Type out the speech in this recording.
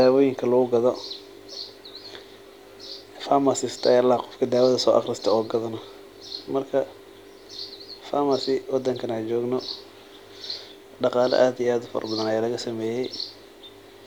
daawoyinka lugu gado, pharmacist aya ladhaha qofka daawoyinka soo aqriste oo gadaya, marka [xs]Pharmacy wadanka an jogno dhaqaala aad iyo aad ufara badan aya laga sameeye,